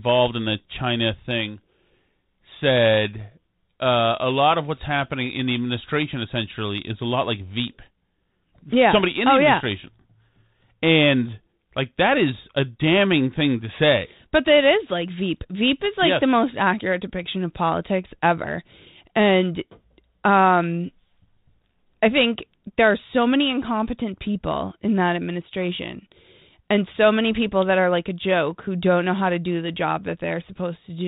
involved in the China thing, said uh, a lot of what's happening in the administration essentially is a lot like Veep. Yeah. Somebody in the oh, administration. Yeah. And like that is a damning thing to say. But it is like Veep. Veep is like yes. the most accurate depiction of politics ever. And um I think there are so many incompetent people in that administration and so many people that are like a joke who don't know how to do the job that they're supposed to do